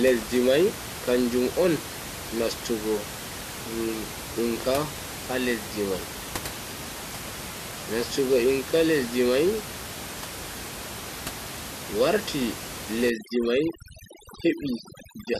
lesdi mai kanjum on nastugo inca ha lesdi mai. nastugo inca lesdi mai, wati lesdi mai hebi